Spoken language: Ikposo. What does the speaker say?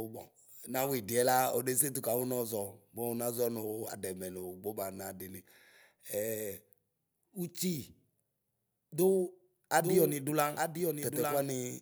bɔ nawidiɛ la onesetu kawu nɔʒɔ; mu unaʒɔ nu adɛmɛ nu gboma naadini. utsi du adi ɔnidu la, tatɛkuani